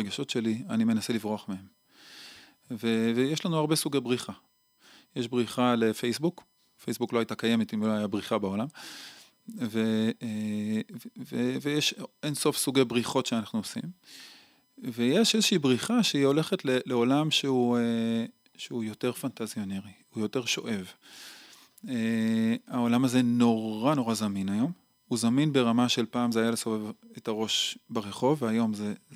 הרגשות שלי, אני מנסה לברוח מהם. ו- ויש לנו הרבה סוגי בריחה. יש בריחה לפייסבוק, פייסבוק לא הייתה קיימת אם לא היה בריחה בעולם, ו- אה, ו- ו- ויש אין סוף סוגי בריחות שאנחנו עושים, ויש איזושהי בריחה שהיא הולכת לעולם שהוא, אה, שהוא יותר פנטזיונרי, הוא יותר שואב. אה, העולם הזה נורא נורא זמין היום. הוא זמין ברמה של פעם זה היה לסובב את הראש ברחוב, והיום זה,